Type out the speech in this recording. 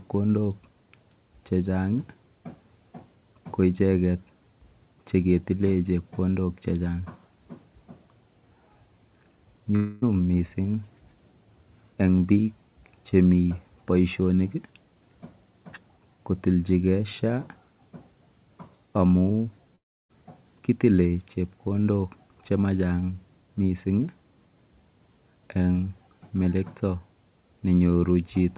chepkondok che chang' ko icheget che ketile chepkondok che chang'. Nyumnyum missing' eng' piik chemi poishonik kotilchigei SHA amu kitile chepkondok che ma chang' eng melekta ne nyoru chito.